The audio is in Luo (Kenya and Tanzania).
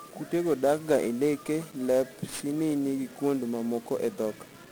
Kutego dakga e leke, lep, sininii gi kuond ma moko e dhok.